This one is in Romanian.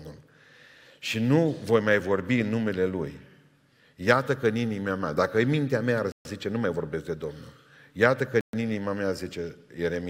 și nu voi mai vorbi în numele Lui, iată că în inima mea, dacă mintea mea ar zice, nu mai vorbesc de Domnul, iată că în inima mea, zice Ieremia,